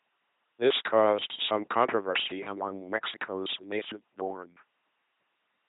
This caused some controversy among Mexico's native-born.